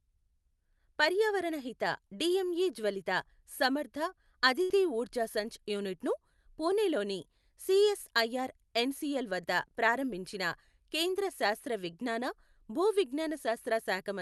పర్యావరణ హిత, డిఎంఇ జ్వలిత, సమర్ధ, అదితిఊర్జా సంచ్ యూనిట్ను పూణేలోని సిఎస్ఐఆర్ ఎన్సిఎల్ వద్ద ప్రారంభించిన కేంద్ర శాస్త్ర విజ్ఞాన, భూ విజ్ఞాన శాస్త్ర శాఖమంత్రి